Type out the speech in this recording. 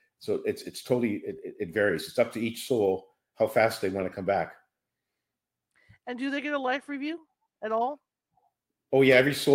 So it's it's totally it varies. It's up to each soul how fast they want to come back. And do they get a life review at all? Oh yeah, every soul